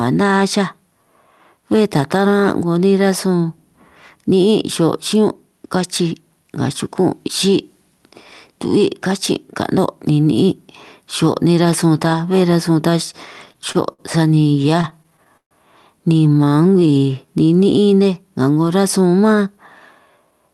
ba na xá, bé ta taj taran' 'ngo nej rasun ni'ín xo' xiñún' kachij nga xukún' xí' tu'huí' kachi' ka'nó' ni ni'ín' xo' nej rasun ta, bé rasun ta xo' sani hiaj ni man a'ngo ngwii ni ni'in nej nga 'ngo rasun mám,